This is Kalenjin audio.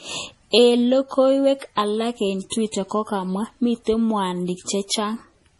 Eng logoiwek alak eng twitter, kokamwa"miten mwanik chechang!